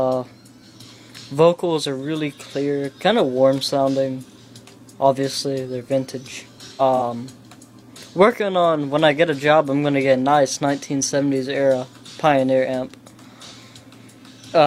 vocals are really clear, kind of warm sounding. Obviously, they're vintage. Um, working on when I get a job, I'm gonna get a nice 1970s era Pioneer amp.